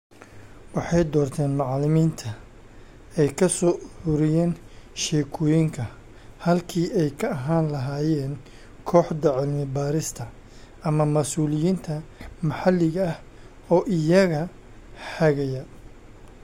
Waxay doorteen macallimiinta ay ka soo ururiyeen sheekooyinka, halkii ay ka ahaan lahaayeen kooxda cilmi-baarista ama mas'uuliyiinta maxalliga ah oo iyaga hagaya.